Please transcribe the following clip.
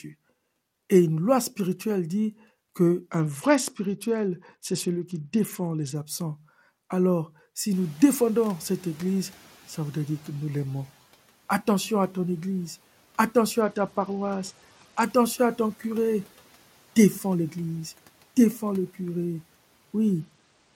Et une loi spirituelle dit que un vrai spirituel, c'est celui qui défend les absents. Alors, si nous défendons cette Église, ça veut dire que nous l'aimons. Attention à ton Église, attention à ta paroisse, attention à ton curé. Défends l'Église, défends le curé. Oui,